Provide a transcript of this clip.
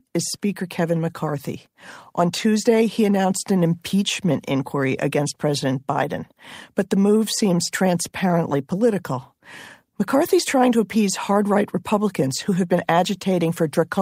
is Speaker Kevin McCarthy. On Tuesday, he announced an impeachment inquiry against President Biden, but the move seems transparently political. McCarthy's trying to appease hard right Republicans who have been agitating for draconian